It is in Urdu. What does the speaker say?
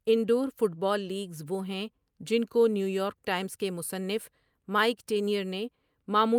انڈور فٹ بال لیگز وہ ہیں جن کو نیویارک ٹائمز کے مصنف مائیک ٹینیئر نے 'معمولی